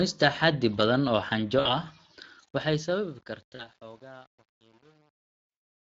Cunista xaddi badan oo xanjo ah waxay sababi kartaa xoogaa waxyeelooyin